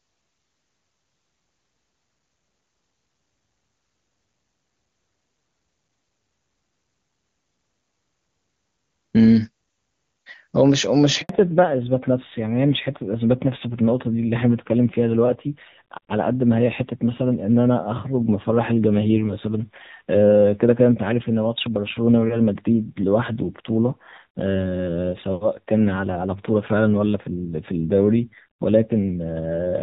هو مش ومش حتة بقى إثبات نفس يعني هي مش حتة إثبات نفس في النقطة دي اللي احنا بنتكلم فيها دلوقتي على قد ما هي حتة مثلا إن أنا أخرج من فرح الجماهير مثلا آه، كده كده أنت عارف إن ماتش برشلونة وريال مدريد لوحده بطولة آه، سواء كان على على بطولة فعلا ولا في ال- في الدوري ولكن آه،